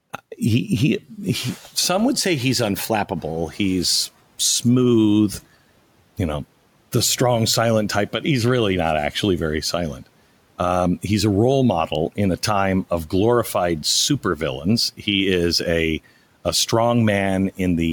he, he, he some would say he's unflappable. He's smooth, you know, the strong silent type, but he's really not actually very silent. Um, he's a role model in a time of glorified supervillains. He is a a strong man in the